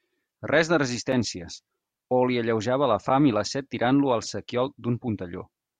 Res de resistències, o li alleujava la fam i la set tirant-lo al sequiol d'un puntelló.